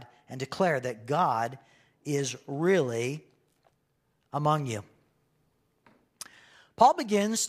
and declare that God is really among you. Paul begins